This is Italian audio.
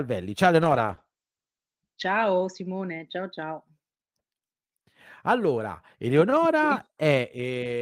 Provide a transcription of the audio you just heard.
Calvelli. Ciao Eleonora. Ciao Simone, ciao ciao. Allora, Eleonora è eh,